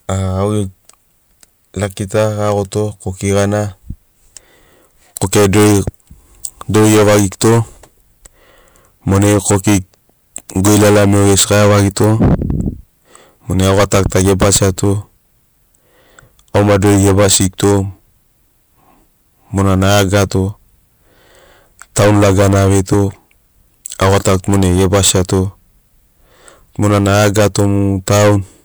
au gegu laki ta a iagoto koki gana ai dori gevagiguto monai koki goilala merori gesi gavevagito monai au gatagu ta gebasiato au maki dori gebasiguto monana aragato taon lagana aveito au gatagu monai gebasiato. Monana aragato mu taon